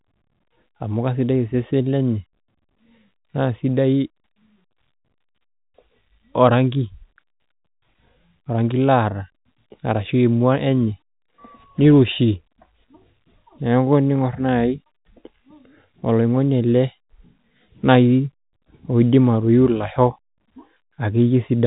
amu kaisidai osesen lenye naa sidai orangi oranki laata arashuu emua enye niroshi neeku ening'or naai oloing'oni ele naai oidim atoiu ilasho akeyie sidan.